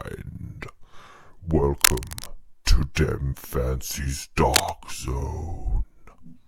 mind. Welcome to Dem Fancy's Dark Zone.